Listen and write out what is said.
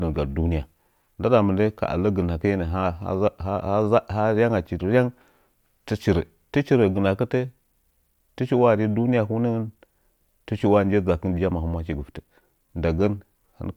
Ndɨɗa mɨndə ka ələ gɨnakɨ’e nəə ryangachirang, tɨchi rə gɨnakɨtə, tɨchi waa ri duniya tɨchi waa ri nzakɨn jam a humwachigɨ fɨtə. Ndagən, hɨnka